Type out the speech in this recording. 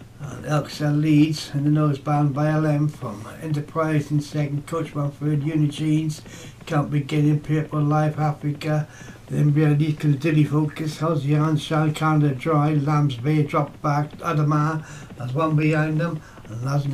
and Elksell Leeds and the nosebound by LM from Enterprise in second, Coachman third, Unigenes, Camp Beginning, People Life Africa, then we to Dilly Focus, Halcyon, Shine Canada Dry, Lambs Bay, Drop Back, Adamar, there's one behind them, and hasn't